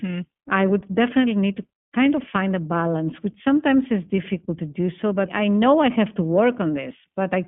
I would definitely need to kind of find a balance, which sometimes is difficult to do so. But I know I have to work on this, but I